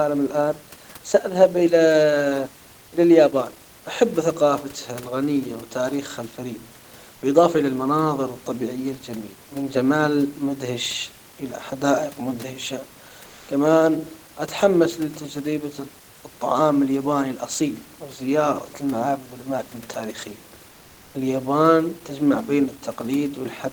العالم الان ساذهب الى الى اليابان احب ثقافتها الغنية وتاريخها الفريد بالاضافة الى المناظر الطبيعية الجميلة من جمال مدهش الى حدائق مدهشة كمان اتحمس لتجربة الطعام الياباني الاصيل وزيارة المعابد والاماكن التاريخية اليابان تجمع بين التقاليد والحداثة